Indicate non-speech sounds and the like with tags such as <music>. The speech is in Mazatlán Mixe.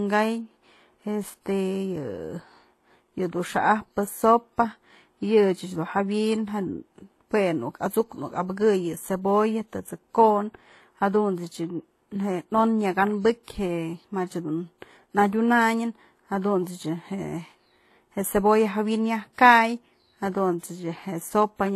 ka'ay, este <hesitation> yë dun xa'ajpë sopa, yë ëch dun jawi'in jue nuk at'suk nuk apëkëy yë cebolla, tët's jë ko'on, jadunt's yë, je on nyak anbëkyë je'e më ëch adyunayën jadunch je'e cebolla jawi'in nyaj kay, jadunt's je sopa